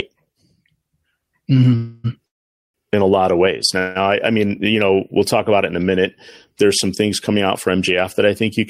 mm-hmm. in a lot of ways. Now, I, I, mean, you know, we'll talk about it in a minute. There's some things coming out for MJF that I think you